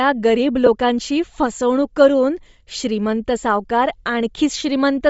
गरीब लोकांची फसवणूक करून श्रीमंत सावकार आणखीच श्रीमंत